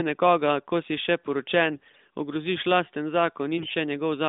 nekoga, ko si še poročen, ogroziš lasten zakon in še njegov